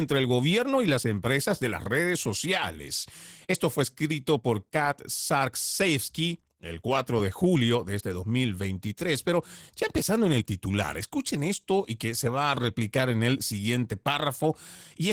entre el gobierno y las empresas de las redes sociales. Esto fue escrito por Kat Sarksevsky el 4 de julio de este 2023. Pero ya empezando en el titular, escuchen esto y que se va a replicar en el siguiente párrafo. Y